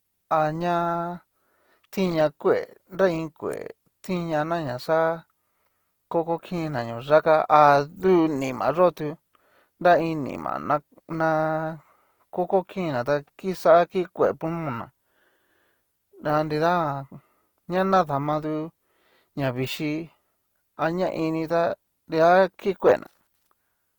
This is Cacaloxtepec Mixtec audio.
a tin ña kue nra iin kue tiñana na xá koko kinina ñoyaxa, a du nimayó tu nra iin nima na koko kinina ta kixa kikue pulmon'na nridajan ña nadamatu ña vichi aña ini tá nrida kikuena.